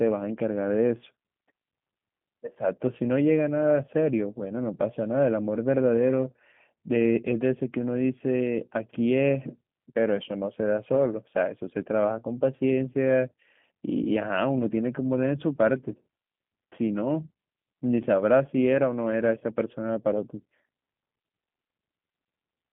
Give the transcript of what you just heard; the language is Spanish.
te vas a encargar de eso. Exacto, si no llega nada serio, bueno, no pasa nada. El amor verdadero de, es de ese que uno dice, aquí es, pero eso no se da solo. O sea, eso se trabaja con paciencia y ajá, uno tiene que poner en su parte. Si no, ni sabrá si era o no era esa persona para ti.